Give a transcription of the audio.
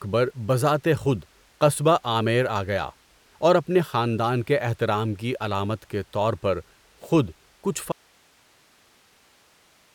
اکبر بذات خود قصبہ آمیر گیا اور اپنے خاندان کے احترام کی علامت کے طور پر خود کچھ